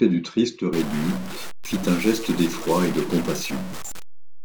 du triste réduit, fit un geste d'effroi et de compassion.